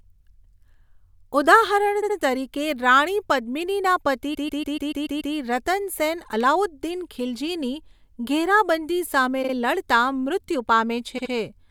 ઉદાહરણ તરીકે, રાણી પદ્મિનીના પતિ રતન સેન અલાઉદ્દીન ખિલજીની ઘેરાબંધી સામે લડતા મૃત્યુ પામે છે